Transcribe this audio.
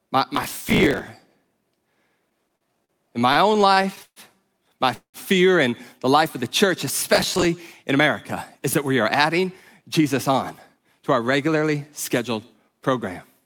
my, my fear in my own life, my fear in the life of the church, especially in America, is that we are adding Jesus on to our regularly scheduled program.